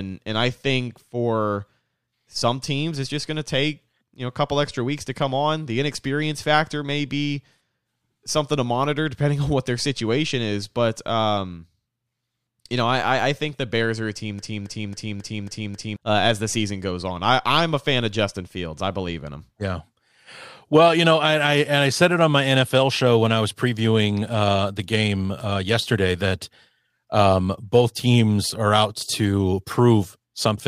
And, and I think for some teams, it's just going to take, you know, a couple extra weeks to come on. The inexperience factor may be something to monitor depending on what their situation is. But, um, you know, I, I think the Bears are a team uh, as the season goes on. I, I'm a fan of Justin Fields. I believe in him. Yeah. Well, you know, I, I and I said it on my NFL show when I was previewing uh, the game uh, yesterday that um, both teams are out to prove something